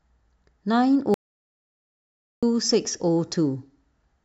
nine O two six O two